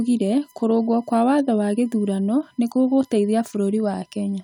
araugĩre, kurungwo kwa watho wa gĩthurano nĩgũgũteĩthia bũrũrĩ wa Kenya